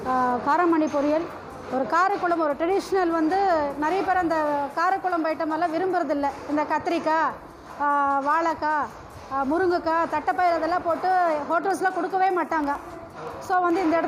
காரமணி பொரியல் ஒரு காரக்குழம்பு ஒரு ட்ரெடிஷ்னல் வந்து நிறைய பேர் அந்த காரக்குழம்பு ஐட்டமெல்லாம் விரும்புறதில்ல இந்த கத்திரிக்காய் வாழைக்காய் முருங்கைக்காய் தட்டைப்பயிர் அதெல்லாம் போட்டு ஹோட்டல்ஸ்லாம் கொடுக்கவே மாட்டாங்க ஸோ வந்து இந்த